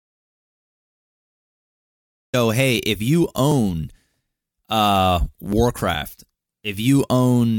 go, hey, if you own uh, Warcraft, if you own